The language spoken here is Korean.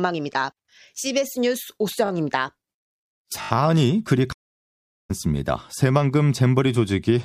전망입니다. CBS 뉴스 오수정입니다. 사안이 그리 않습니다. 새만금 잼버리 조직이